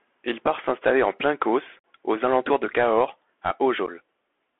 il part s'installer en plein Causse, aux alentours de Cahors, à Aujols.